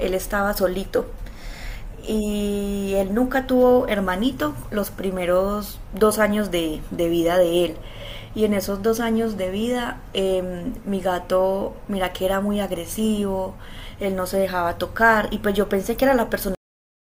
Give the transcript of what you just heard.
él estaba solito y él nunca tuvo hermanito los primeros dos años de, de vida de él. Y en esos dos años de vida, em, mi gato, mira que era muy agresivo, él no se dejaba tocar y pues yo pensé que era la personalidad él